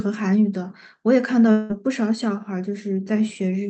和韩语的，我也看到不少小孩儿就是在学日